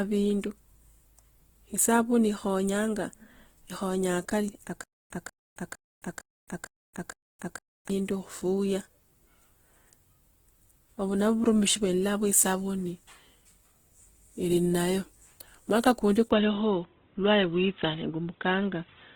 vindu, e savuni ikhonyanga ikhonyaa akali akali vindu khufua. Ovu nava vurumishi vwelola isavuni yili nayo mwaka kundi kwalikh vulwao vwitsa ngumbukanga